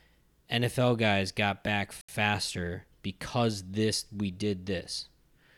NFL guys got back faster because this we did this.